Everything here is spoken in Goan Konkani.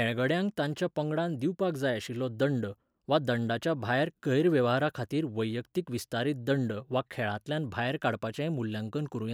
खेळगड्यांक तांच्या पंगडान दिवपाक जाय आशिल्लो दंड, वा दंडाच्या भायर गैरवेव्हाराखातीर वैयक्तीक विस्तारीत दंड वा खेळांतल्यान भायर काडपाचेंय मुल्यांकन करूं